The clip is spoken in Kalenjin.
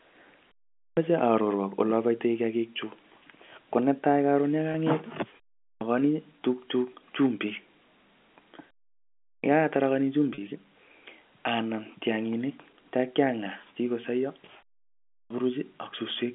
Kameche arorwok ole aboitoi kiyagik chu. Ko ne tai karon yeanget, akochini tug chuk chumbik. yakatar akochini chumbik, anam tianginik che kakiang'aa che kikosaio, apuruch ak suswek